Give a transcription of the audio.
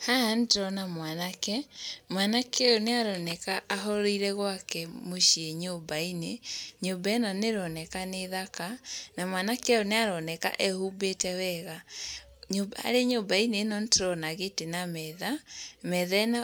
Haha nĩ ndĩrona mwanake, mwanake ũyũ nĩ aroneka ahoreire gwake mũciĩ nyũmba-inĩ, nyũmba ĩno nĩ ĩroneka nĩ thaka, na mwanake ũyũ nĩ aroneka ehumbĩte wega. Harĩ nyũmba-inĩ ĩno nĩ tũrona gĩtĩ na metha, metha ĩno